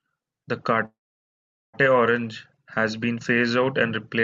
The Carte orange has been phased out and replaced